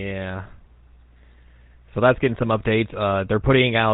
Yeah. So that's getting some updates. Uh, they're putting out